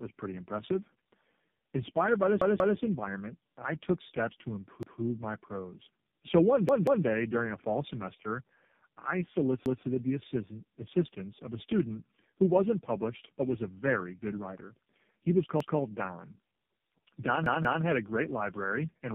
was pretty impressive. Inspired by this environment, I took steps to improve my prose. So one day during a fall semester, I solicited the assist- assistance of a student who wasn't published but was a very good writer. He was called Don. Don had a great library and